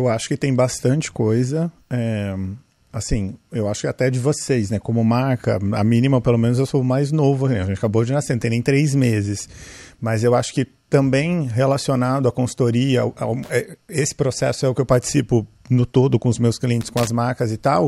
acho que tem bastante coisa. É assim, eu acho que até de vocês, né? Como marca, a mínima, pelo menos, eu sou mais novo, né? A gente acabou de nascer, não tem nem três meses. Mas eu acho que também relacionado à consultoria, ao, ao, é, esse processo é o que eu participo no todo com os meus clientes, com as marcas e tal.